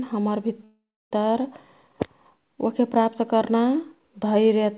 हमर भित्तर ओह्के प्राप्त कर्ना धैर्यता